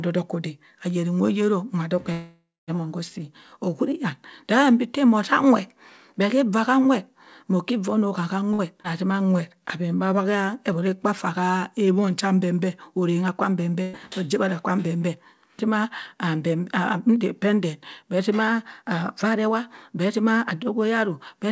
doh kodey aye rinwa oyero nwa mong doh koh si ohuri yan dan bi tey nwa ozam whet beh hay vah hanwhet moh ki vah zoh hawah hanwhet nah zah nwhet abira kah zah beh anah zinah anwhet abem